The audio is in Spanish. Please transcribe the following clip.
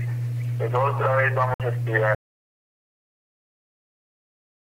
eso otra vez vamos a estudiar. le